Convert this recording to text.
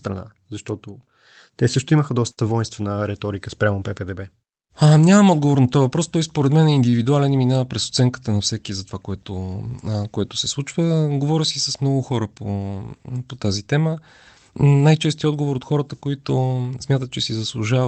страна? Защото те също имаха доста воинствена риторика спрямо ППДБ. А, нямам отговор на този въпрос. Той според мен е индивидуален и минава през оценката на всеки за това, което, а, което се случва. Говоря си с много хора по, по тази тема. Най-честият отговор от хората, които смятат, че си заслужава